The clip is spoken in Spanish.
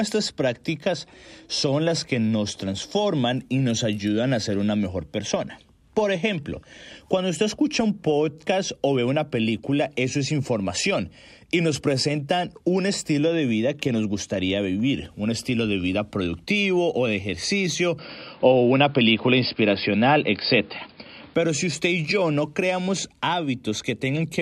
prácticas son las que nos transforman y nos ayudan a ser una mejor persona. Por ejemplo, cuando usted escucha un podcast o ve una película, eso es información y nos presentan un estilo de vida que nos gustaría vivir, un estilo de vida productivo o de ejercicio o una película inspiracional, etc. Pero si usted y yo no creamos hábitos que tengan que